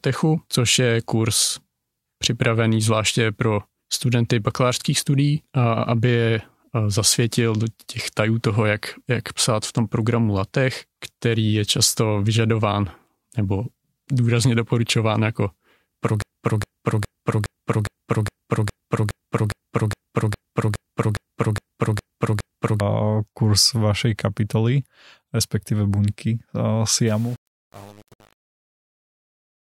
Latechu, což je kurz připravený zvláště pro studenty bakalářských studií, a aby je zasvětil do těch tajů toho, jak, jak psát v tom programu Latech, který je často vyžadován nebo důrazně doporučován jako program, kurz vašej kapitoly respektíve bunky eh, Siamu, alebo teda ako je najviac